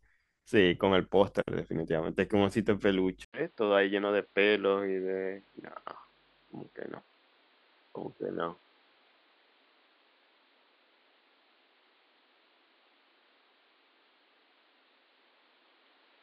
Sí, con el póster, definitivamente. Es como un osito de peluche, ¿eh? todo ahí lleno de pelos y de... No, como que no, como que no.